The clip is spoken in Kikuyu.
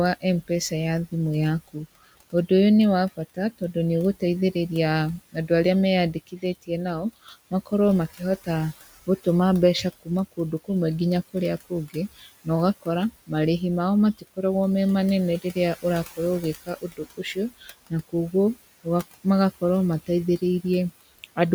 wa Mpesa ya thimũ yaku, ũndũ ũyũ nĩ wa bata, tondũ nĩ ũgũteithĩrĩria andũ arĩa meyandĩkithĩtie nao, makorwo makĩhota gũtũma mbeca kuuma kũndũ kũmwe nginya kũrĩa kũngĩ, na ũgakora, marĩhi mao matikoragwo me manene rĩrĩa ũrakorwo ũgĩka ũndũ ũcio, na koguo magakorwo mateithĩrĩirie andũ